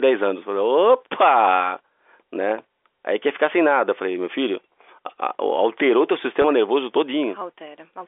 dez anos. Eu falei, opa! Né? Aí quer ficar sem nada. Eu falei, meu filho, alterou teu sistema nervoso todinho. Altera,